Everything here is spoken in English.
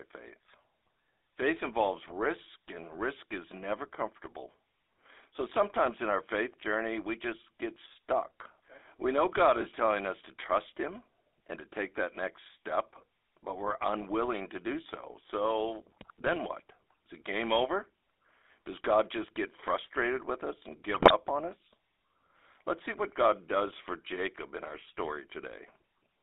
faith. Faith involves risk, and risk is never comfortable. So sometimes in our faith journey, we just get stuck. We know God is telling us to trust Him and to take that next step, but we're unwilling to do so. So then what? Is it game over? Does God just get frustrated with us and give up on us? Let's see what God does for Jacob in our story today.